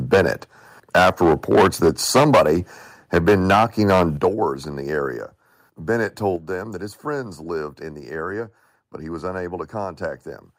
Bennett after reports that somebody had been knocking on doors in the area. Bennett told them that his friends lived in the area, but he was unable to contact them.